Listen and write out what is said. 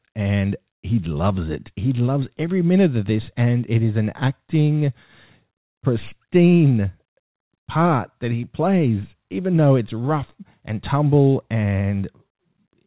and he loves it. He loves every minute of this. And it is an acting, pristine part that he plays, even though it's rough and tumble and